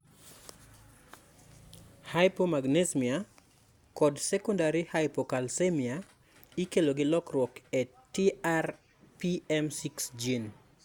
Hypomagnesemia kod secondary hypocalcemia ikelo gi lokruok e TRPM6 gene